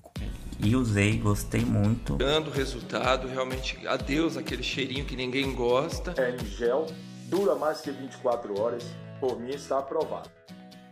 com ele. E usei, gostei muito. Dando resultado, realmente, adeus aquele cheirinho que ninguém gosta. É em gel, dura mais que 24 horas, por mim está aprovado.